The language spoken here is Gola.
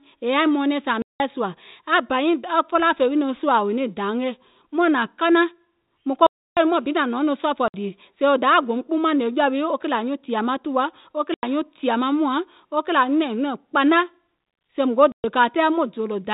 è yaȧ mɔɔnɛŋ sȧȧmɛ lɛɛ̀ sùȧ, aŋ bȧ nyiŋ felaaȧ fè wi nɔŋ sùȧ wò wi dangè, muȧŋ nȧŋ kanaŋ, mùŋ komo wii muȧŋ bi nȧŋ nɔ̀ɔŋ sɔ̀ɔ̀fɔ̀ dìì, sèè dayȧ goum kpuumȧŋ ngèè jɔ̀ȧ wii kìlȧ nyuùŋ tìȧ maŋ tùwa, wo kìlȧ nyuùŋ tiȧ maŋ mùȧŋ, wo kìlȧ nɛ̀ŋ kpȧna sèè mùŋ go dèkȧ tɛɛ maŋ zòòlò